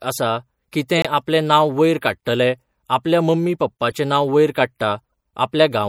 हें आसा की ते आपलें नांव वयर काडटले, आपल्या मम्मी पप्पाचें नांव वयर काडटा, आपल्या